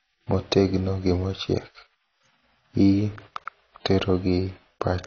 motegno gi mochiek itero gi pacho